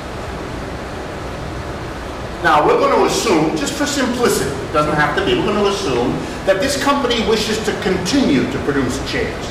Now, we're going to assume, just for simplicity, it doesn't have to be, we're going to assume that this company wishes to continue to produce chairs.